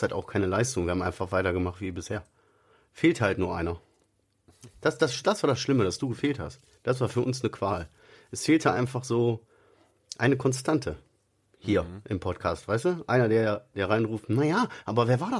halt auch keine Leistung. Wir haben einfach weitergemacht wie bisher. Fehlt halt nur einer. Das, das, das war das Schlimme, dass du gefehlt hast. Das war für uns eine Qual. Es fehlte einfach so eine Konstante hier mhm. im Podcast, weißt du? Einer, der, der reinruft, naja, aber wer war das